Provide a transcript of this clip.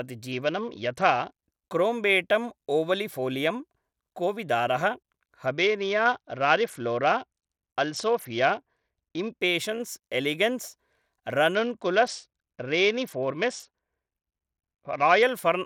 वनस्पतिजीवनं यथा क्रोम्बेटम् ओवलिफ़ोलियम्, कोविदारः, हबेनिया रारिफ़्लोरा, अल्सोफ़िया, इम्पेशन्स् एलिगेन्स्, रनुन्कुलस् रेनिफ़ोर्मिस्, रायल् फ़र्न्